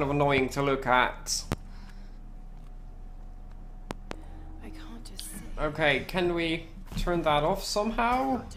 of annoying to look at. Okay, can we turn that off somehow?